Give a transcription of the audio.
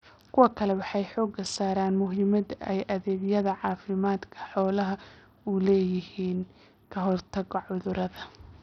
Kuwo kale waxay xoogga saaraan muhiimadda ay adeegyada caafimaadka xoolaha u leeyihiin ka hortagga cudurrada.